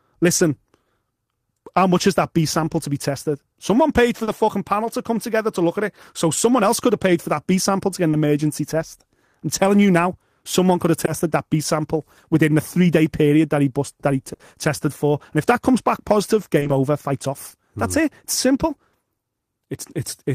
listen, how much is that B sample to be tested? Someone paid for the fucking panel to come together to look at it. So someone else could have paid for that B sample to get an emergency test. I'm telling you now, someone could have tested that B sample within the three day period that he bust, that he t- tested for. And if that comes back positive, game over, fight off. That's mm. it. It's simple. It's it's